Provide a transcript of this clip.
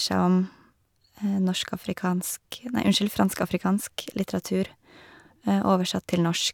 seg om norsk-afrikansk, nei, unnskyld, fransk-afrikansk litteratur oversatt til norsk.